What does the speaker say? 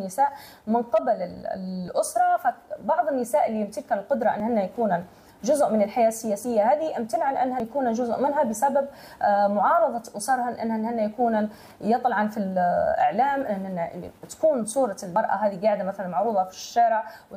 النساء من قبل الاسره فبعض النساء اللي يمتلكن القدره ان هن يكونن جزء من الحياه السياسيه هذه امتنعن انها يكون جزء منها بسبب آه، معارضه اسرهن انها هن يكون يطلعن في الاعلام ان تكون صوره المراه هذه قاعده مثلا معروضه في الشارع